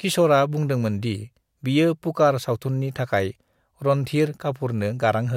किश'रा बुंदोंमोन दि बियो पुकार सावथुनि थाखाय रणधीर काफुरनो गारां